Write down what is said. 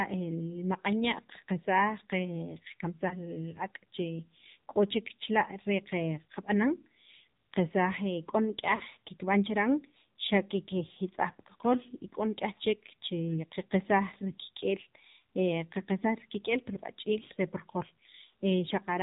li maq'anya' qalsaj, qakamsaj che k'o chek chila' re qab'anan qelsaj k'o nik'yaj kikb'an chiran xa' kikjitz'aj pi kiqol y k'o nik'yaj chek qaqelsaj qaqik'eel pirb'ach'iil re pirqol xaqara'